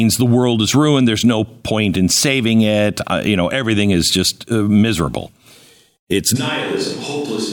means the world is ruined. There's no point in saving it. Uh, you know, everything is just uh, miserable. It's nihilism, hopelessness,